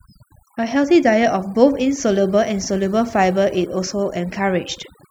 a healthy diet of both insoluble and soluble fibre is also encouraged